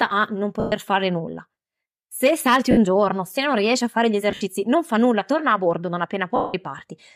a non poter fare nulla. Se salti un giorno, se non riesci a fare gli esercizi, non fa nulla, torna a bordo non appena puoi riparti.